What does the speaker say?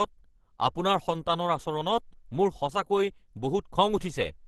ক্লাছত আপোনাৰ সন্তানৰ আচৰণত মোৰ সঁচাকৈ বহুত খং উঠিছে!